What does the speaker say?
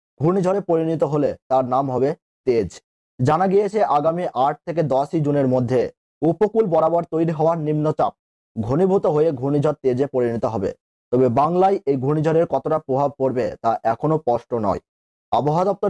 ঘূর্ণিঝড়ে পরিণত হলে তার নাম হবে তেজ জানা গিয়েছে আগামী আট থেকে দশই জুনের মধ্যে উপকূল বরাবর তৈরি হওয়ার নিম্নচাপ ঘনীভূত হয়ে ঘূর্ণিঝড় তেজে পরিণত হবে তবে বাংলায় এই ঘূর্ণিঝড়ের কতটা প্রভাব পড়বে তা এখনো স্পষ্ট নয় আবহাওয়া দপ্তরের